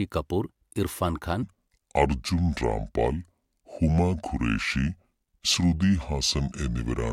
കപൂർ, ഇർഫാൻ ഖാൻ, അർജുൻ രാംപാൽ, ഹുമ ഖുറേഷി, ശ്രുതി ഹാസൻ എന്നിവരാണ്